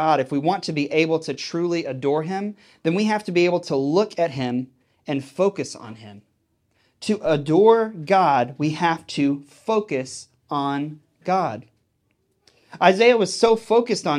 God, if we want to be able to truly adore Him, then we have to be able to look at Him and focus on Him. To adore God, we have to focus on God. Isaiah was so focused on